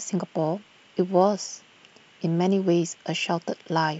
Singapore IT was in many ways A sheltered life